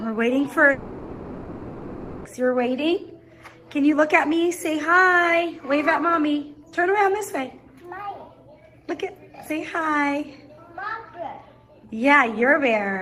We're waiting for You're waiting? Can you look at me? Say hi. Wave at mommy. Turn around this way. Look at, say hi. Yeah, you're bear.